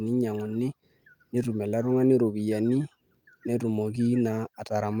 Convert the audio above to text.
teninyiang'uni netum ele tung'ani iropiyiani netumoki naa ataramatie